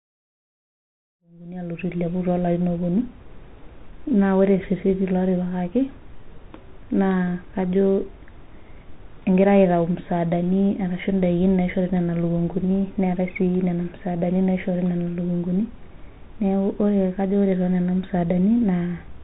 egira osokoni loo lukunguni ailepu latin apuonu naa ore reteni loo tipikaki naa kajo egirai aitayu msaadani naishori Nena lukunguni Neetae sii Nena msaadani naishori Nena lukunguni neeku kajo ore too Nena msaadani naa